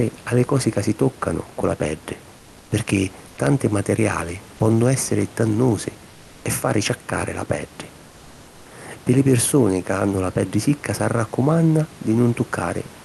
a li cosi ca si tòccanu cu la peddi pirchì tanti materiali ponnu èssiri dannusi e fari ciaccari la peddi. Pi li pirsuni ca hannu la peddi sicca s'arraccumanna di nun tuccari